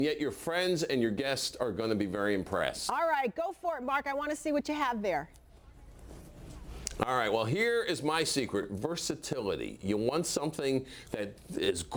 yet your friends and your guests are going to be very impressed. All right, go for it, Marc. I want to see what you have there. All right, well, here is my secret versatility. You want something that is